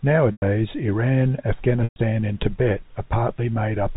Nowadays, Iran, Afghanistan and Tibet are partly made up